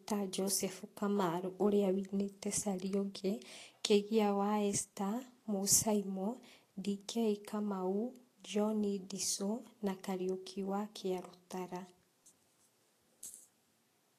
ta; Joseph Kamarũ ũrĩa wĩinĩte 'Caria ũngĩ',Kĩgia wa Esther, Mũsaimo,D.K Kamau, John Ndichũ na Kariũki wa Kĩarũtara.